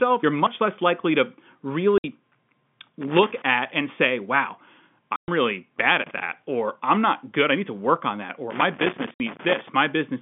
You're much less likely to really look at and say, wow, I'm really bad at that, or I'm not good. I need to work on that, or my business needs this, my business